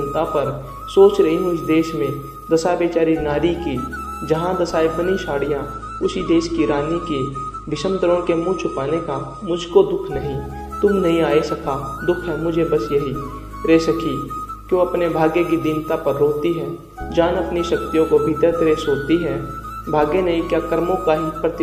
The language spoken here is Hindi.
भगनता पर सोच रही हूँ इस देश में दशा बेचारी नारी की जहाँ दशाएं बनी साड़ियाँ उसी देश की रानी की विषम द्रोण के मुंह छुपाने का मुझको दुख नहीं तुम नहीं आए सखा दुख है मुझे बस यही रे सखी क्यों अपने भाग्य की दीनता पर रोती है जान अपनी शक्तियों को भीतर तेरे सोती है भाग्य नहीं क्या कर्मों का ही